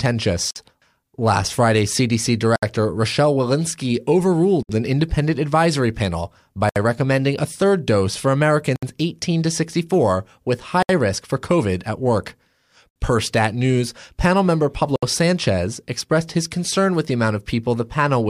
contentious. Last Friday, CDC Director Rochelle Walensky overruled an independent advisory panel by recommending a third dose for Americans 18 to 64 with high risk for COVID at work. Per Stat News, panel member Pablo Sanchez expressed his concern with the amount of people the panel